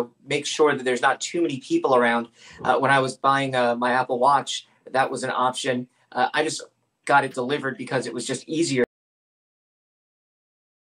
make sure that there's not too many people around. Uh, when I was buying uh, my Apple Watch, that was an option. Uh, I just got it delivered because it was just easier. to